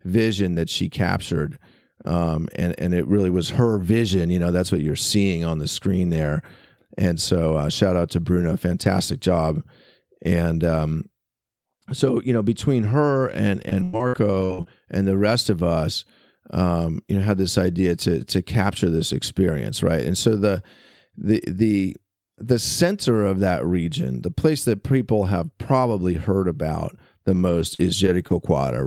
vision that she captured. Um, and, and it really was her vision. You know, that's what you're seeing on the screen there. And so uh, shout out to Bruno, fantastic job. And um, so you know between her and and Marco and the rest of us, um, you know had this idea to to capture this experience, right? And so the the the the center of that region, the place that people have probably heard about the most is Jericoacoara,